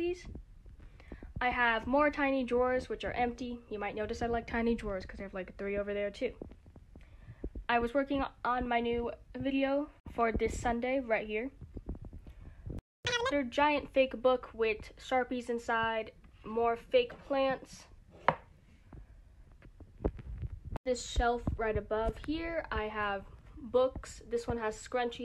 please. I have more tiny drawers, which are empty. You might notice I like tiny drawers because I have like three over there too. I was working on my new video for this Sunday right here. I have another giant fake book with Sharpies inside, more fake plants. This shelf right above here, I have books. This one has scrunchies